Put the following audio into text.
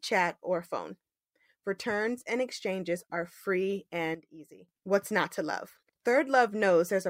chat, or phone. Returns and exchanges are free and easy. What's not to love? ThirdLove knows there's a